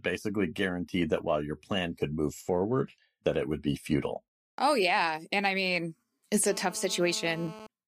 basically guaranteed that while your plan could move forward, that it would be futile. Oh yeah, and I mean, it's a tough situation